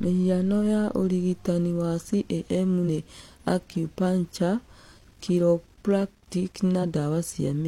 Mihiano ya ũrigitani wa CAM nĩ acupuncture, chiropractic na ndawa cia